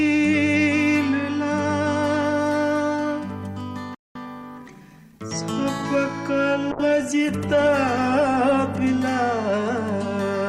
সকল জিতা পিলা